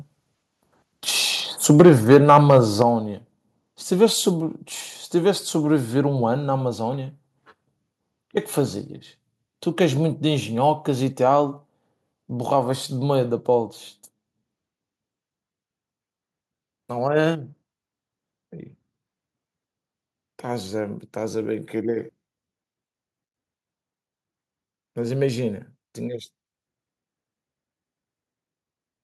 Tch, Sobreviver na Amazónia. Se tivesse, sobre... tch, se tivesse de sobreviver um ano na Amazónia, O que é que fazias? Tu que és muito de engenhocas e tal, borravas-te de medo, Apolos, não é? E Estás a, estás a bem querer. Mas imagina, tinhas,